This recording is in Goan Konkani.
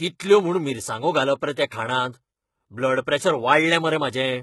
कितल्यो म्हूण मिरसांगो घालप रे त्या खाणांत? ब्लड प्रॅशर वाडलें मरे म्हाजें!